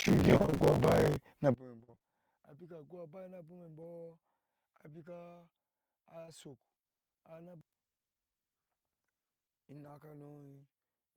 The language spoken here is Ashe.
Sujewp agoibai, na bomembɔ abika goiba nabomembɔ abika ashok ana inakkanoi biji